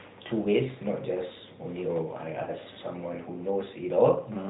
two ways not just only oh I ask someone who knows it all